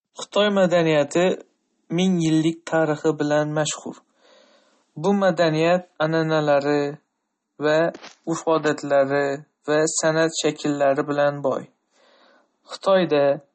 Xitoy madaniyati ming yillik tarixi bilan mashhur. Bu madaniyat an'analari, va urf-odatlari, va san'at shakllari bilan boy. Xitoyda